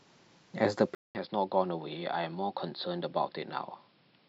as the pain has not gone away I am more concerned about it now